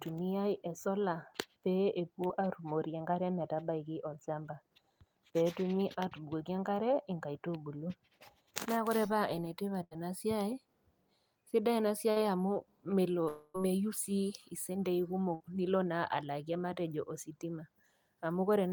naitumiai esola pee ewoi arumorie enkare metabaiki olchamba pee etumi atubukoki engare inkaitubulu. Naa ore paa enetipat ena siai, sidai ena siai amu melo, meyeu sii isentei kumok nilo naa alakie matejo ositima amu ore